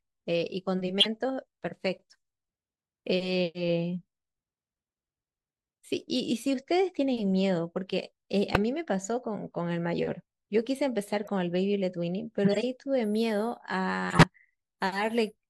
eh, y condimentos, perfecto. Eh, Sí, y, y si ustedes tienen miedo, porque eh, a mí me pasó con, con el mayor. Yo quise empezar con el Baby Led Winnie, pero de ahí tuve miedo a, a darle